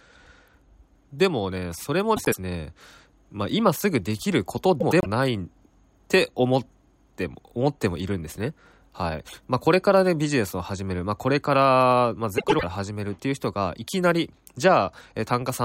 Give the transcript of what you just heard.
でもね、それもですね、まあ今すぐできることでもないって思っても、思ってもいるんですね。はい。まあこれからね、ビジネスを始める。まあこれから、まあゼロから始めるっていう人が、いきなり、じゃあ、え単価